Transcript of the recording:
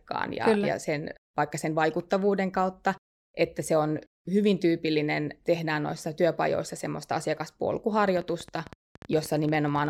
ja, ja sen, vaikka sen vaikuttavuuden kautta. Että se on hyvin tyypillinen, tehdään noissa työpajoissa semmoista asiakaspolkuharjoitusta, jossa nimenomaan